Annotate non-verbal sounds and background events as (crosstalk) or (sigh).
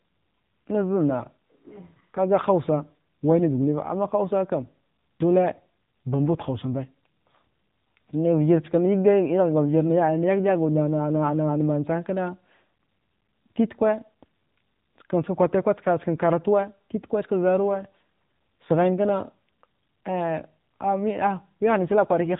nazanna. a kaga hausa wainiwad goliva amma hausa kam dole bambawud hausamba nai vgirrna yigdai irighgana yagdiyagwud manasakana titwa nchkna kwartrikwarwud karatuwa titkwa ska zaruwa sghain kna (hesitation) a wiyah nichlaɗkwarakigh